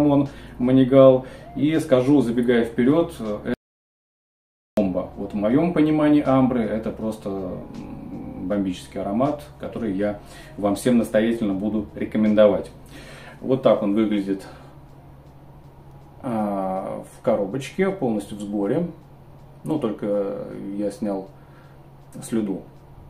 Рамон Манигал. И скажу, забегая вперед, это бомба. Вот в моем понимании амбры это просто бомбический аромат, который я вам всем настоятельно буду рекомендовать. Вот так он выглядит а, в коробочке, полностью в сборе. но ну, только я снял следу.